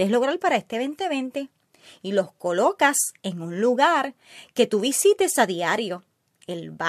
lograr para este 2020 y los colocas en un lugar que tú visites a diario. El